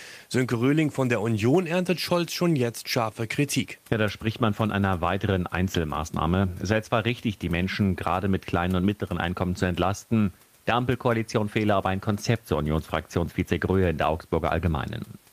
Sönke Röhling von der Union erntet Scholz schon jetzt scharfe Kritik. Ja, da spricht man von einer weiteren Einzelmaßnahme. Es sei zwar richtig, die Menschen gerade mit kleinen und mittleren Einkommen zu entlasten, der Ampelkoalition fehle aber ein Konzept zur Unionsfraktionsvize Gröhe in der Augsburger Allgemeinen.